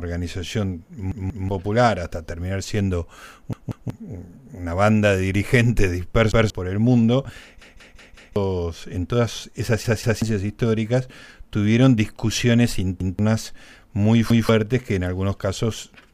organización muy popular hasta terminar siendo una banda de dirigentes dispersos por el mundo, en, todos esos, en todas esas instancias históricas tuvieron discusiones internas muy fuertes que en algunos casos